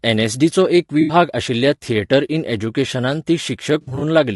NSD. चो एक विभाग आशिल्ल्या थियेटर इन एज्युकेशनांत ती शिक्षक म्हुणून लागली.